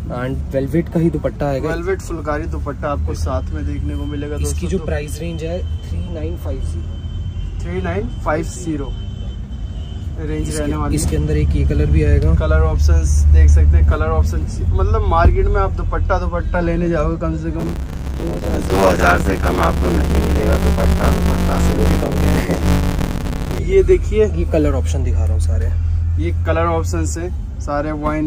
and velvet का ही दुपट्टा है velvet Phulkari दुपट्टा आपको साथ में देखने को मिलेगा इसकी जो प्राइस तो रेंज है three nine five zero three nine five zero इसके अंदर एक ये कलर भी आएगा कलर देख सकते हैं कलर ऑप्शन मतलब मार्केट में आप दुपट्टा दुपट्टा लेने जाओगे कम से कम दो हजार से कम आपको नहीं मिलेगा दुपट्टा दुपट्टा से वो भी कम कह रहे हैं ये देखिए ये कलर ऑप्शन दिखा रहा हूँ सारे ये कलर ऑप्शन है सारे वाइन